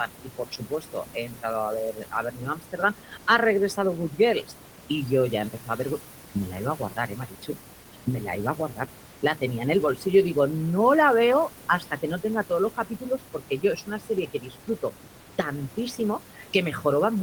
y por supuesto he entrado a ver, a ver New Amsterdam, ha regresado Good Girls y yo ya he empezado a ver, me la iba a guardar, ¿eh, Marichu? Me la iba a guardar, la tenía en el bolsillo, digo, no la veo hasta que no tenga todos los capítulos porque yo es una serie que disfruto tantísimo que mejoró va mucho